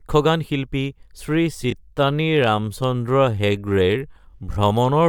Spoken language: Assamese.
যক্ষগান শিল্পী শ্ৰী চিত্ৰানী ৰামচন্দ্ৰ হেগড়েৰ ভ্ৰমণৰ